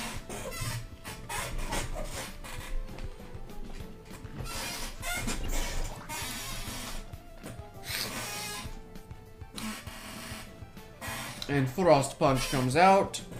And Frost Punch comes out.